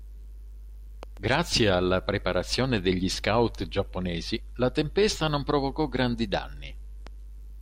Grazie alla preparazione degli scout giapponesi la tempesta non provocò grandi danni.